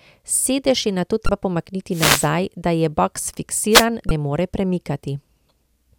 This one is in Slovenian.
Sedež je nato treba pomakniti nazaj, da je boks fiksiran, ne more premikati.